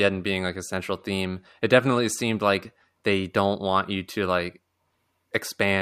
being like a central theme, it definitely seemed like they don't want you to like expand